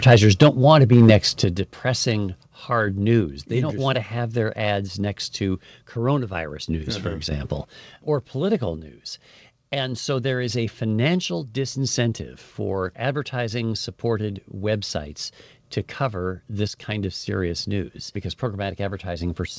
advertisers don't want to be next to depressing hard news. They don't want to have their ads next to coronavirus news, for uh-huh. example, or political news. And so there is a financial disincentive for advertising supported websites to cover this kind of serious news because programmatic advertising for